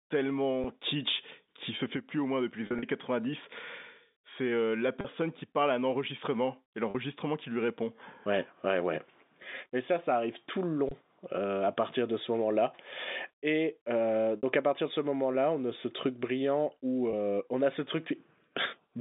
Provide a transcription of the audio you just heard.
tellement kitsch, qui se fait plus au moins depuis les années 90. C'est euh, la personne qui parle à un enregistrement et l'enregistrement qui lui répond. Ouais, ouais, ouais. Mais ça, ça arrive tout le long. à partir de ce moment-là. Et donc à partir de ce moment-là, on a ce truc brillant où on a ce truc